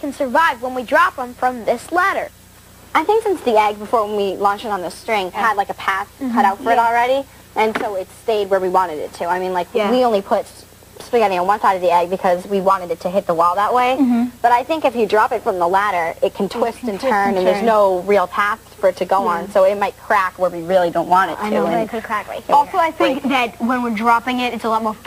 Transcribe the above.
can survive when we drop them from this ladder. I think since the egg, before when we launched it on the string, yeah. had like a path mm -hmm. cut mm-hmm. out for yeah. it already, and so it stayed where we wanted it to. I mean, like, yeah. we only put spaghetti on one side of the egg because we wanted it to hit the wall that way. Mm -hmm. But I think if you drop it from the ladder, it can twist, it can and, twist turn, and, turn, and there's no real path for it to go yeah. on. So it might crack where we really don't want it to. I know, and it could crack right here. Also, I think that when we're dropping it, it's a lot more